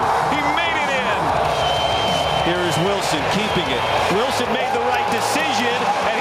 He made it in. Here is Wilson keeping it. Wilson made the right decision, and